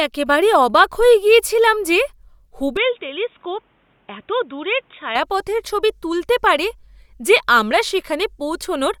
একেবারে অবাক হয়ে গিয়েছিলাম যে হুবেল টেলিস্কোপ এত দূরের ছায়াপথের ছবি তুলতে পারে যে আমরা সেখানে পৌঁছানোর